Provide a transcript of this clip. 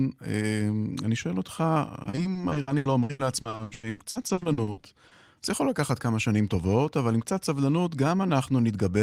אה, אני שואל אותך, האם האיראנים לא אומרים לעצמם שעם קצת סבלנות, זה יכול לקחת כמה שנים טובות, אבל עם קצת סבלנות גם אנחנו נתגבר